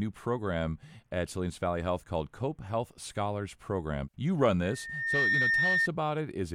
new program at Salinas Valley Health called Cope Health Scholars Program. You run this. So, you know, tell us about it. Is